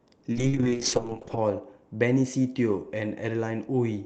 Lee Wei Song Paul Benny Se Teo and Adeline Ooi